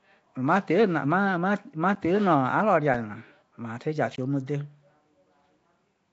ma tho no̠ no̠ ma thai no maro ria, a ve̠ te, ai fi omodhe, no